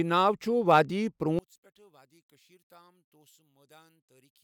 ناو چھُ وادی پر٘وُنژھ پٮ۪ٹھہٕ وادی کٔشٖیرِ تام توسہٕ مٲدانٕ تٲریٖخی